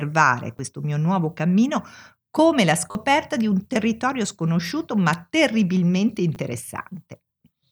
osservare questo mio nuovo cammino come la scoperta di un territorio sconosciuto ma terribilmente interessante.